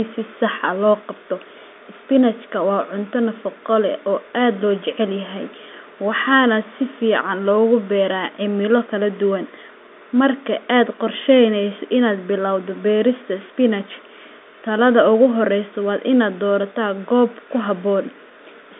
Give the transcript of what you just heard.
si sax ah loo qabto. Spinachka waa cunto nafaqo leh oo aad loo jecel yahay, waxaana si fiican loogu beeraa cimilo kala duwan. Marka aad qorshaynayso inaad bilowdo beerista spinachka, talaabada ugu horreysa waa inaad doorato goob ku habboon.